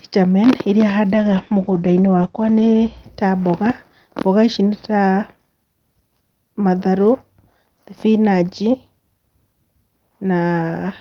vitamin iria handaga mũgũnda-inĩ wakwa nĩ, ta mboga, mboga ici nĩ ta matharũ, thibinanji na